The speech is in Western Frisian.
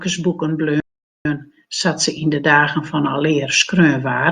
famkesboeken bleaun sa't se yn de dagen fan alear skreaun waarden?